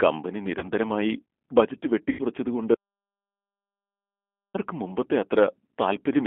Company നിരന്തരമായി budget വെട്ടിക്കുറച്ചതുകൊണ്ട് ആർക്കും മുമ്പത്തെ അത്ര താല്പര്യമില്ല.